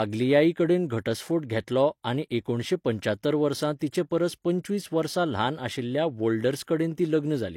पाग्लियाई कडेन घटस्फोट घेतलो आनी एकुणशे पंच्यात्तर वर्सा तिचे परस पंचवीस वर्सां ल्हान आशिल्ल्या वोल्डर्स कडेन ती लग्न जाली.